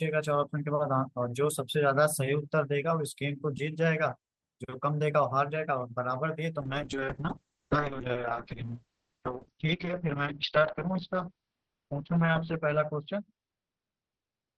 चार ऑप्शन के बाद हाँ, और जो सबसे ज्यादा सही उत्तर देगा वो इस गेम को जीत जाएगा जो कम देगा वो हार जाएगा और बराबर दिए तो मैच जो है अपना टाई हो जाएगा आखिरी में तो ठीक है फिर मैं स्टार्ट करूँ इसका पूछूं मैं आपसे पहला क्वेश्चन